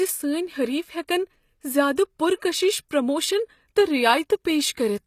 زِ سٲنۍ حریف ہٮ۪کن زیادٕ پر کشش پروموشن تہٕ رعایِتہٕ پیش کٔرتھ۔